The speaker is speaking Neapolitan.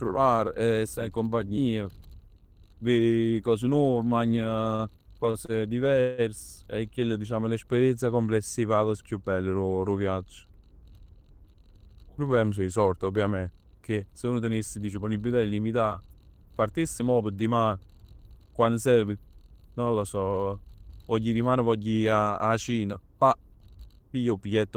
cellulare e voglio sta in compagnia. Vir cose nuove, mmagni cose diverse e chella diciamo l'esperienza complessiva è 'a cosa chiù bella d' 'o viaggio. Pur p' 'e sordi ovviamente, pecchè si uno teness disponibilità illimitat partess mò p' dimane. Quann serv, non lo so, vogl ji dimane, vogl ji 'a Cina, pà, pigl 'o bigliett